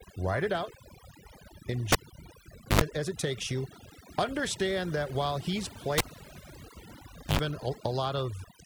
ride it out, enjoy as, as it takes you. Understand that while he's played given a, a lot of